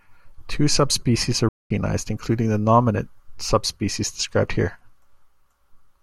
Two subspecies are recognized, including the nominate subspecies described here.